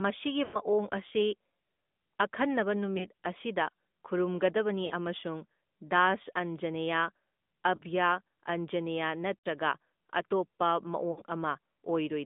ꯃꯁꯤꯒꯤ ꯃꯑꯣꯡ ꯑꯁꯤ ꯑꯈꯟꯅꯕ ꯅꯨꯃꯤꯠ ꯑꯁꯤꯗ ꯈꯨꯔꯨꯝꯒꯗꯕꯅꯤ ꯑꯃꯁꯨꯡ ꯗꯥꯁ ꯑꯥꯟꯖꯅꯦꯌ, ꯑꯥꯚꯌ ꯑꯥꯟꯖꯅꯦꯌ ꯅꯠꯇ꯭ꯔꯒ ꯑꯇꯣꯞꯄ ꯃꯑꯣꯡ ꯑꯃ